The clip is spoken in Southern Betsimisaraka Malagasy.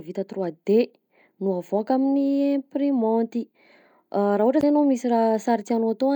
vita 3D no avoaka amin'ny imprimanty, raha ohatra zany ianao misy raha sary tianao atao